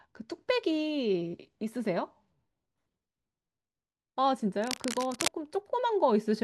그 뚝배기 있으세요? 아, 진짜요? 그거 조금 조그만 거 있으셔야